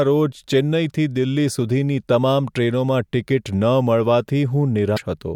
રોજ ચેન્નઈથી દિલ્હી સુધીની તમામ ટ્રેનોમાં ટિકિટ ન મળવાથી હું નિરાશ હતો.